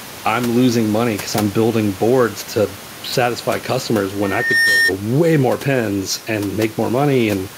I'm losing money because I'm building boards to satisfy customers when I could build a way more pens and make more money and